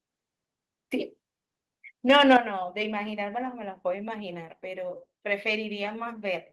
Sí, No, no, no, de imaginármelas me las puedo imaginar, pero preferiría más ver,